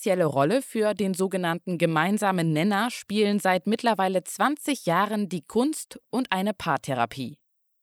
Rolle für den sogenannten gemeinsamen Nenner spielen seit mittlerweile 20 Jahren die Kunst und eine Paartherapie.